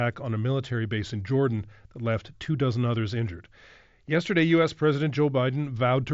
attack on a military base in Jordan that left two dozen others injured. Yesterday, U.S. President Joe Biden vowed to